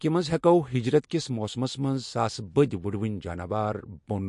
منز ہیٚکِو ہجرت کِس موسمَس منٛز ساسہٕ بٔدۍ وُڑوٕنۍ جاناوار بۄن